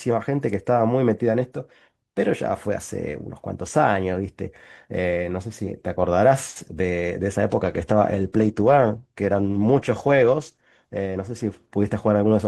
gente que estaba muy metida en esto, pero ya fue hace unos cuantos años, viste. Eh, no sé si te acordarás de, de esa época que estaba el Play to Earn, que eran muchos juegos. Eh, no sé si pudiste jugar alguno de esos